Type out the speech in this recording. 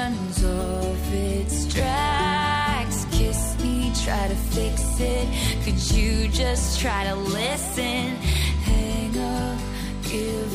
it. Could you just try to listen? Hang up, give